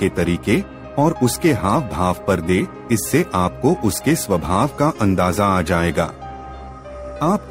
के तरीके और उसके हाव भाव पर दे इससे आपको उसके स्वभाव का अंदाजा आ जाएगा आप